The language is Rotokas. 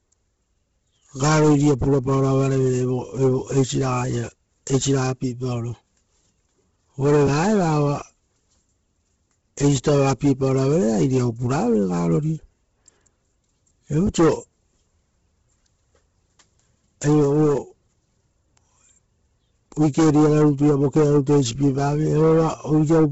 Va purapiepaoro avaravere eisi raga piepaoro, uvare va eva oa eisi piepaoro avaravere ra vovi purapirovere, agasiovi. Uva voki viei opesiaro ia iriavu puravere